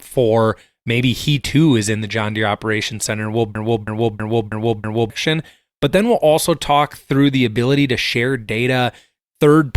for, maybe he too is in the John Deere Operations Center. We'll connection, but then we'll also talk through the ability to share data third